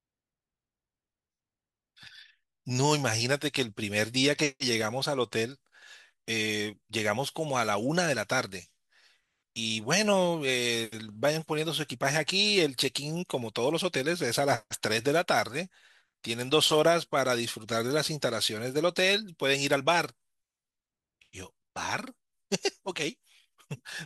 No, imagínate que el primer día que llegamos al hotel, eh, llegamos como a la una de la tarde. Y bueno, eh, vayan poniendo su equipaje aquí. El check-in, como todos los hoteles, es a las 3 de la tarde. Tienen dos horas para disfrutar de las instalaciones del hotel. Pueden ir al bar. Y yo, ¿bar? Ok.